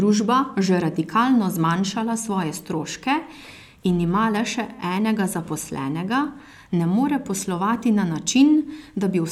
družba že radikalno zmanjšala svoje stroške in ima le še enega zaposlenega, ne more poslovati na način, da bi